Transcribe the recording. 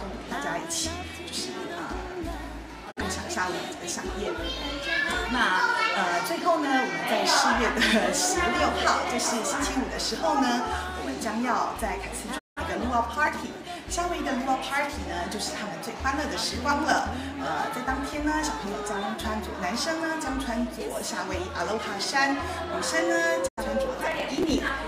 跟我们大家一起，就是啊享一下我们的赏宴。那呃最后呢，我们在四月的十六号，就是星期五的时候呢。将要在凯斯举一个 luau party，夏威夷的 luau party 呢，就是他们最欢乐的时光了。呃，在当天呢，小朋友将穿着男生呢将穿着夏威夷 aloha 衫，女生呢将穿着的威尼，